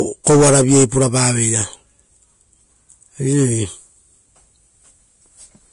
kovoara. Vivai purapa veira.